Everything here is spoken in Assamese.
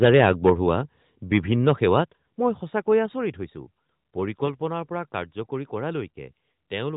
আগবঢ়োৱা বিভিন্ন সেৱাত মই সঁচাকৈয়ে আচৰিত হৈছো - পৰিকল্পনাৰ পৰা কাৰ্যকৰী কৰালৈকে তেওঁলোকে